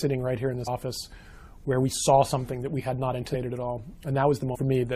sitting right here in this office where we saw something that we had not anticipated at all, and that was the moment for me that